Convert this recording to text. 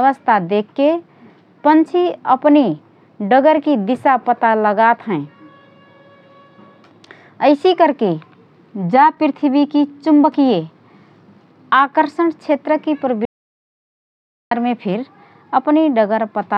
अवस्था देखके पक्षी अपनि डगरकी दिशा पता लगात हएँ। ऐसि करके जा पृथ्वीकी चुम्बकीय आकर्षण क्षेत्रकी प्रावृत्तिके आधारमे फिर अपनि डगर पता